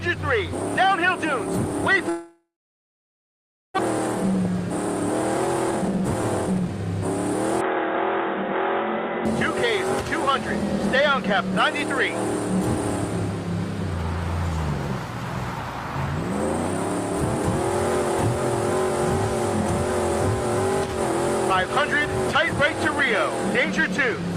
3, downhill dunes. Waypoint Two Ks, 200. Stay on cap 93. 500, tight right to Rio, danger two.